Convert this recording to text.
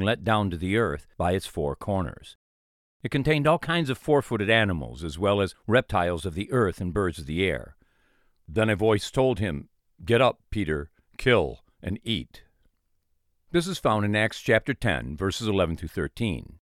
let down to the earth by its four corners. It contained all kinds of four footed animals, as well as reptiles of the earth and birds of the air. Then a voice told him, Get up, Peter, kill, and eat. This is found in Acts chapter 10, verses 11 through 13.